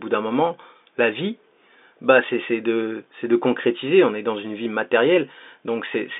bout d'un moment, la vie, bah c'est de, c'est de concrétiser, on est dans une vie matérielle, donc c'est